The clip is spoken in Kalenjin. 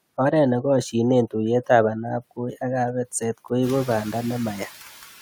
Oret ne koshine tuiyetab ainabkoi ak kabetset koeku banda nemaya